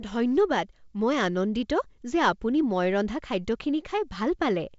ধন্যবাদ! মই আনন্দিত যে আপুনি মই ৰন্ধা খাদ্যখিনি খাই ভাল পালে